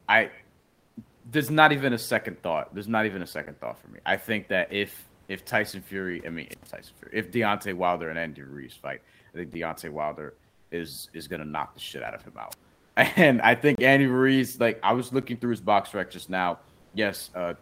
I there's not even a second thought. There's not even a second thought for me. I think that if if Tyson Fury, I mean, Tyson Fury, if Deontay Wilder and Andy Ruiz fight, I think Deontay Wilder is is gonna knock the shit out of him out. And I think Andy Ruiz, like I was looking through his box rec just now. Yes, uh,